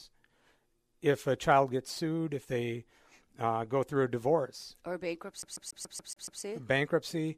If a child gets sued, if they uh, go through a divorce or bankruptcy, bankruptcy,